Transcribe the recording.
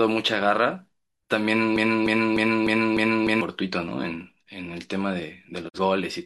mucha garra, también fortuito, ¿no? En, en el tema de, de los goles y